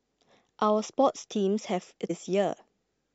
our sports teams have this year